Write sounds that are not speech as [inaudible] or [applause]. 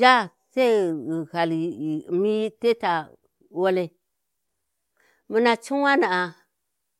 zha [noise] sai ghi hali ghi ghu u'mi te ta walai. [noise] Muna cinwana'a